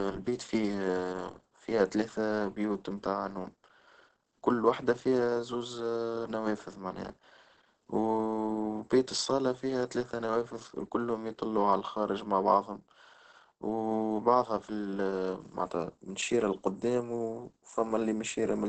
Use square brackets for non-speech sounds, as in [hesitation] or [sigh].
البيت فيه [hesitation] فيها تلاتة بيوت متاع نوم كل وحدة فيها جوز نوافذ معناها وبيت الصالة فيها تلاتة نوافذ وكلهم يطلوا عالخارج مع بعضهم وبعضها في المعنتها نشير لقدام وفيهم اليشير